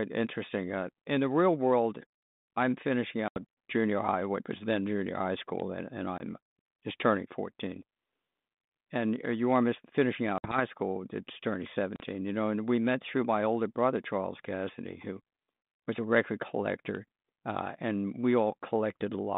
interesting. Uh, in the real world, I'm finishing out junior high, what was then junior high school, and, and I'm just turning 14. And uh, you are finishing out school, it's turning 17, you know. And we met through my older brother, Charles Casady, who was a record collector, uh, and we all collected a lot